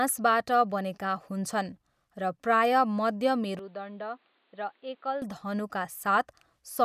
बाँसबाट बनेका हुन्छन् र प्रायः मध्य मेरुदण्ड र एकल धनुका साथ